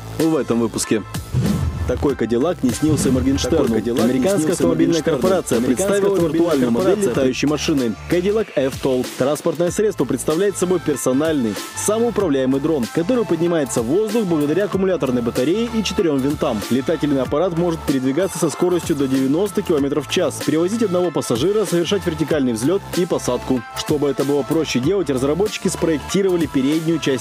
в этом выпуске. Такой Кадиллак не снился Моргенштерну. Американская автомобильная корпорация представила виртуальную модель летающей машины Cadillac f tall Транспортное средство представляет собой персональный, самоуправляемый дрон, который поднимается в воздух благодаря аккумуляторной батарее и четырем винтам. Летательный аппарат может передвигаться со скоростью до 90 км в час, перевозить одного пассажира, совершать вертикальный взлет и посадку. Чтобы это было проще делать, разработчики спроектировали переднюю часть